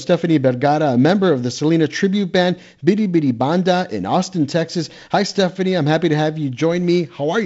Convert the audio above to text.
Stephanie Bergara, a member of the Selena tribute band Bidi Bidi Banda in Austin, Texas. Hi, Stephanie. I'm happy to have you join me. How are